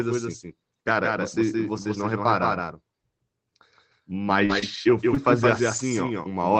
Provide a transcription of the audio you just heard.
coisa assim. Cara, você, vocês não repararam. Mas eu fui fazer assim, ó, uma